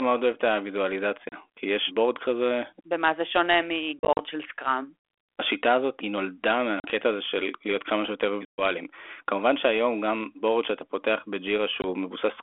מאוד אוהב את הוויזואליזציה, כי יש בורד כזה. במה זה שונה מבורד של סקראם? השיטה הזאת היא נולדה מהקטע הזה של להיות כמה שיותר ויזואליים. כמובן שהיום גם בורד שאתה פותח בג'ירה שהוא מבוסס